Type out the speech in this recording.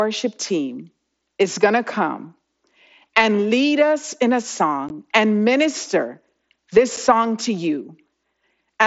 worship team is going to come and lead us in a song and minister this song to you. And